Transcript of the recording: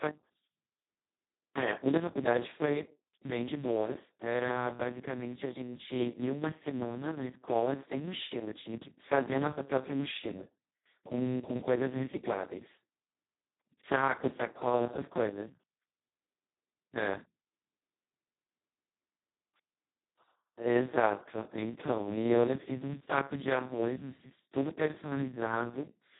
fa é, o da faculdade foi bem de boas. Era basicamente a gente ir uma semana na escola sem mochila, tinha que fazer a nossa própria mochila, com, com coisas recicláveis. Saco, sacola, essas coisas. É, exato. Então, e eu le- fiz um saco de arroz, me fiz tudo personalizado